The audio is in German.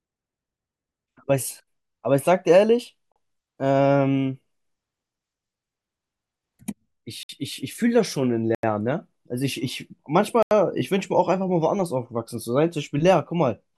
Aber ich, aber ich sag dir ehrlich, ähm, ich, ich, ich fühle das schon in Lernen, ne? Also ich, ich, manchmal, ich wünsche mir auch einfach mal woanders aufgewachsen zu sein. Zum Beispiel Lehrer, guck mal,